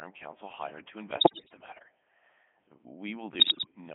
council hired to investigate the matter. We will do no